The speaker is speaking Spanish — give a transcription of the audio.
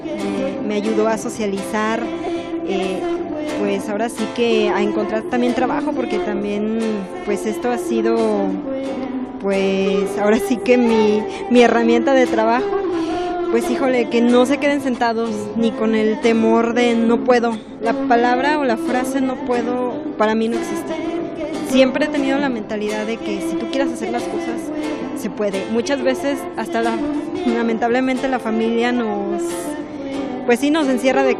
eh, me ayudó a socializar, eh, pues ahora sí que a encontrar también trabajo, porque también pues esto ha sido pues ahora sí que mi herramienta de trabajo pues híjole, que no se queden sentados ni con el temor de no puedo. La palabra o la frase no puedo para mí no existe. Siempre he tenido la mentalidad de que si tú quieres hacer las cosas, se puede. Muchas veces hasta la, lamentablemente la familia nos, pues sí nos encierra de